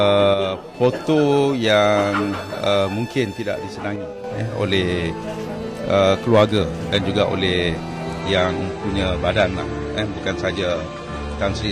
uh, foto yang uh, mungkin tidak disenangi eh, oleh uh, keluarga dan juga oleh yang punya badan lah, eh, bukan saja Tan Sri